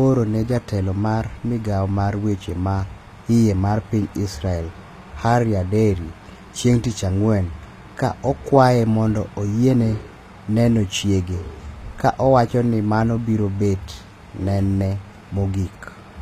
ooro ne jatelo mar migao mar weche ma iye mar piny Israel ( Aryeh Deri) chieng tich ang'wen, ka okuoya mondo oyiene neno chiege, ka owacho ni mano biro bet nen ne mogik